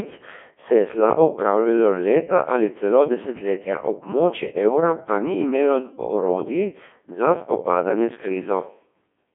se je slabo upravljalo leta ali celo desetletja, območje evra pa ni imelo orodij za spopadanje s krizo.